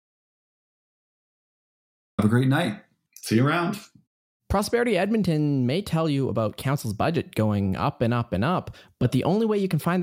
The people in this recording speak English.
Have a great night. See you around. Prosperity Edmonton may tell you about council's budget going up and up and up, but the only way you can find